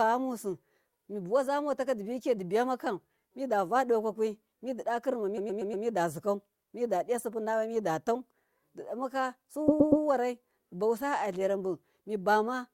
yamusi dibuwaza motaka dima dibiyama kam mi dava dokwakwi midida kir mamidazikau, mida diya sipin nama midatau dimaka su warai dibawusa alarabu mibamamibi